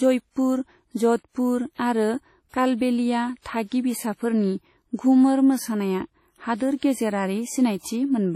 जयपुर, जधपुर आरो कालबेलिया थागिबिसाफोरनि घुमर मोसानाया हादोर गेजेरारि सिनायथि मोनबाय।